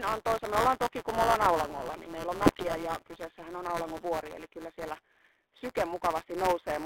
antoisa. Me ollaan toki, kun me ollaan Aulangolla, niin meillä on mäkiä ja kyseessähän on Aulangon vuori, eli kyllä siellä syke mukavasti nousee,